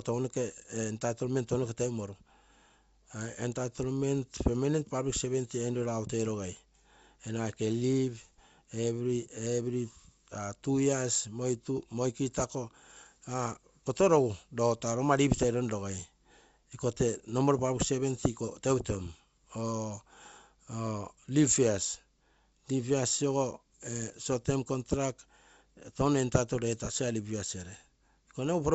tounoke or entitlement tounoke tenmoru. Entitlement permanent public servant enino raagu toi rogei eegere aike leave, every two years moi keitako kotoiogu rogo tao rogomma leave toi ronrogei. iko tee normal public servant iko teuteum or leave years, leave years ago ee short term contruct touno entitle etasigai leave years ere iko nogu